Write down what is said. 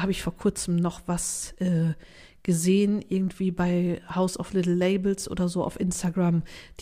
habe ich vor kurzem noch was äh, gesehen, irgendwie bei House of Little Labels oder so auf Instagram.